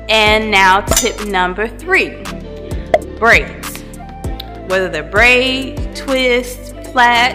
And now tip number three, braids. Whether they're braid, twists, plaits.